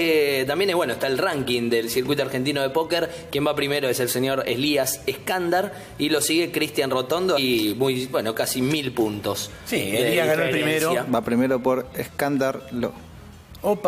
que también bueno, está el ranking del circuito argentino de póker. Quien va primero es el señor Elías Escándar y lo sigue Cristian Rotondo, ahí muy, bueno, casi mil puntos. Sí, Elías ganó primero. Va primero por Escándar Lo. Opa.